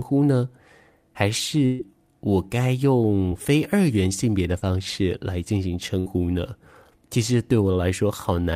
呼呢，还是我该用非二元性别的方式来进行称呼呢？其实对我来说好难